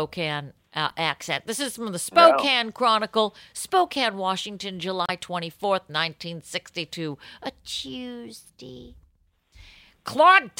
Spokane uh, accent. This is from the Spokane no. Chronicle, Spokane, Washington, July 24th, 1962, a Tuesday. Claude